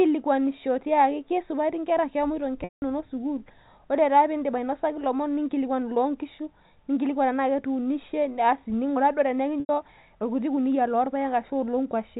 inkilikuanisho tiaki kisupati nkera, keshomoito nkera inonok sukuul. ore taa pee idip ainosaki ilomon ning'uraa duo tenaa ekincho orkuniyia loo nkwashen.